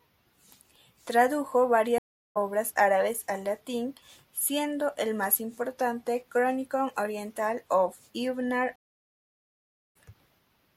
Tradujo varias obras árabes al latín, siendo el más importante "Chronicon Orientale of Ibnar-Rahib".